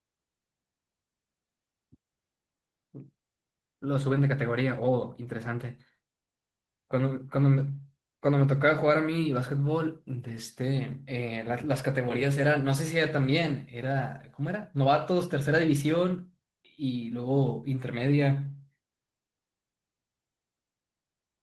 lo suben de categoría. Oh, interesante. Cuando, cuando me, cuando me tocaba jugar a mí básquetbol, de este, eh, la- las categorías eran... No sé si era también. Era... ¿Cómo era? Novatos, tercera división y luego intermedia.